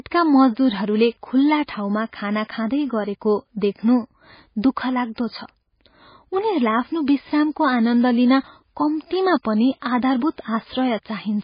खेतका मजदुरहरूले खुल्ला ठाउँमा खाना खाँदै गरेको देख्नु दुःखलाग्दो छ। उनीहरूलाई आफ्नो विश्रामको आनन्द लिन कम्तीमा पनि आधारभूत आश्रय चाहिन्छ।